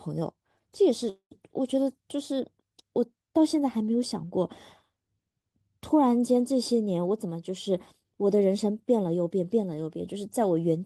朋友。这也是我觉得，就是我到现在还没有想过，突然间这些年我怎么就是我的人生变了又变，变了又变，就是在我原